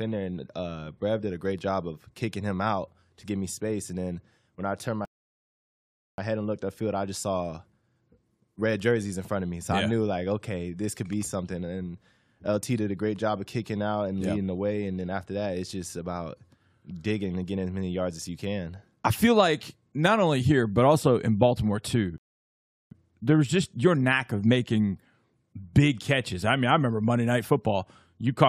and uh, Brev did a great job of kicking him out to give me space. And then when I turned my head and looked upfield, I just saw red jerseys in front of me. So yeah. I knew like, okay, this could be something. And LT did a great job of kicking out and yep. leading the way. And then after that, it's just about digging and getting as many yards as you can. I feel like not only here, but also in Baltimore too, there was just your knack of making big catches. I mean, I remember Monday Night Football you caught